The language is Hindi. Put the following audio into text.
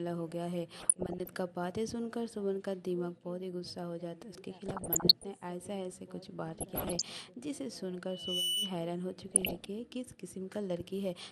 हो गया है मन्नत का बातें सुनकर सुमन का दिमाग बहुत ही गुस्सा हो जाता है उसके खिलाफ मन्नत ने ऐसा ऐसे कुछ बात किया है जिसे सुनकर सुमन भी हैरान हो चुकी है कि किस किस्म का लड़की है